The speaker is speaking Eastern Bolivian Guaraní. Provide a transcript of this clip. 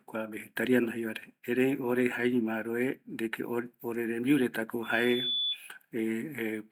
oreretako jae tembiu